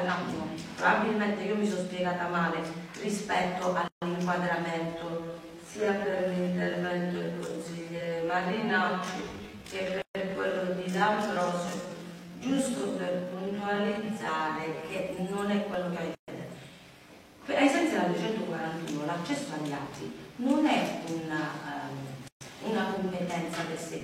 un attimo probabilmente io mi sono spiegata male rispetto all'inquadramento sia per l'intervento del consigliere Marinacci che per quello di D'Ambrosio giusto per puntualizzare che non è quello che avete detto ai sensi della 241 l'accesso agli atti non è una, um, una competenza del